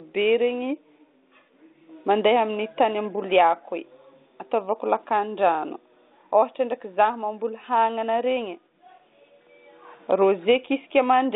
iregny mandeha amin'ny tany amboliako e. Atôvako lakan-drano. ôhatra ndraiky zaho mamboly hanana iregny, arozeko isaka mandraigny